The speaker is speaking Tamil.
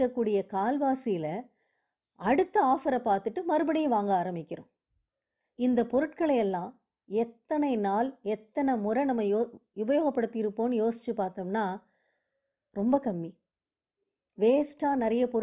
இருக்கக்கூடிய கால்வாசியில் அடுத்த ஆஃபரை பார்த்துட்டு மறுபடியும் வாங்க ஆரம்பிக்கிறோம் இந்த பொருட்களை எல்லாம் எத்தனை நாள் எத்தனை முறை நம்ம யோ உபயோகப்படுத்தியிருப்போம்னு யோசித்து பார்த்தோம்னா ரொம்ப கம்மி வேஸ்ட்டாக நிறைய